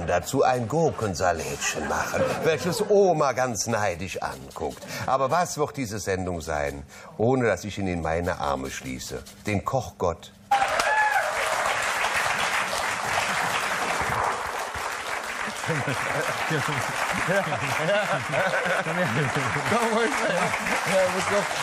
dazu ein Gurkensalätchen machen, welches Oma ganz neidisch anguckt. Aber was wird diese Sendung sein, ohne dass ich ihn in meine Arme schließe? Dem Kochgott